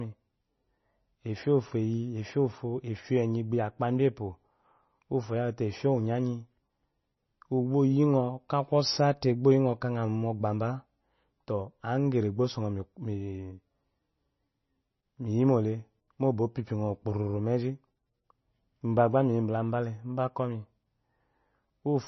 mi efio wufo eyi efoenyi iyi akpabi epowo uwufo oyate efiowonyanyi uwu gba oyingo okakogate gba oyingo okamɔgbaba to agyin gba osongo miyimole mu bopyipyingo pururu meji uba gba miyi bala ba mba ako mi ufo